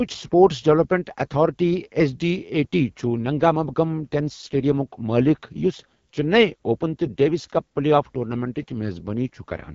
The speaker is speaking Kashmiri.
sports development authority S D A T چھُ ننگامبکم ٹینس سٹیڈیمُک مٲلِک یوٚس چنئی اوپن تہٕ ڈیوس کپ پلے آف ٹورنامنٹٕچ میزبٲنی چھُ کران